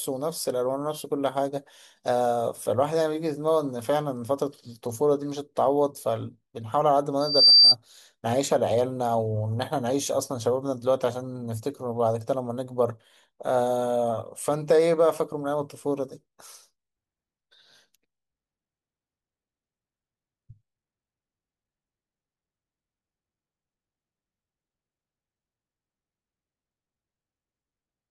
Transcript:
ونفس الالوان ونفس كل حاجه آه فالواحد يعني بيجي في دماغه ان فعلا فترة الطفولة دي مش هتتعوض فبنحاول على قد ما نقدر ان احنا نعيشها لعيالنا وان احنا نعيش اصلا شبابنا دلوقتي عشان نفتكره بعد كده لما نكبر آه فانت ايه بقى فاكره من ايام الطفولة دي؟